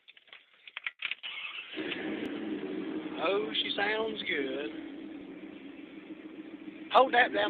Oh, she sounds good. Hold that down